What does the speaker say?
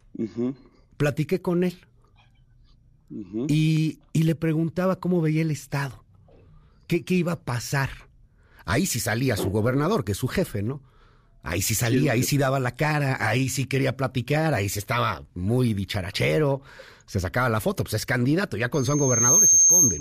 platiqué con él y, le preguntaba cómo veía el Estado, qué, iba a pasar. Ahí sí salía su gobernador, que es su jefe, ¿no? Ahí sí salía, ahí sí daba la cara, ahí sí quería platicar, ahí sí estaba muy dicharachero, se sacaba la foto, pues es candidato, ya cuando son gobernadores se esconden,